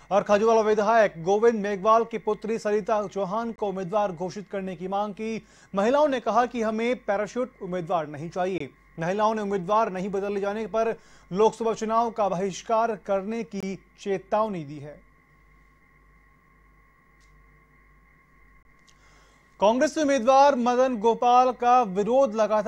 और खाजुवाला विधायक गोविंद मेघवाल की पुत्री सरिता चौहान को उम्मीदवार घोषित करने की मांग की महिलाओं ने कहा कि हमें पैराशूट उम्मीदवार नहीं चाहिए महिलाओं ने उम्मीदवार नहीं बदले जाने पर लोकसभा चुनाव का बहिष्कार करने की चेतावनी दी है कांग्रेस उम्मीदवार मदन गोपाल का विरोध लगातार